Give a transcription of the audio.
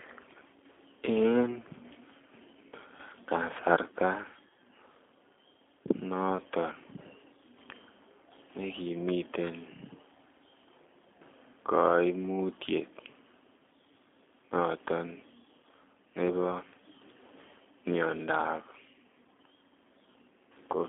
En kasarta noton ne kimiten kaimutyet noton nebo miandap ab